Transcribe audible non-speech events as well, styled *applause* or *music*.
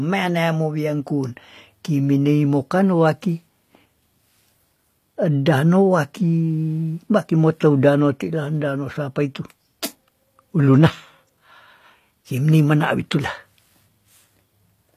pemea neamou wiangkun kimei mokan waki edanou waki baki mo teudano tilan dano sapa itu *noise* uluna kimni